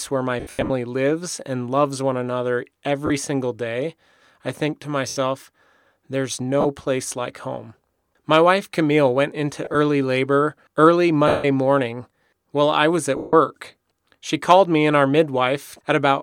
where my family lives and loves one another every single day, I think to myself, there's no place like home. My wife Camille went into early labor early Monday morning while I was at work. She called me and our midwife at about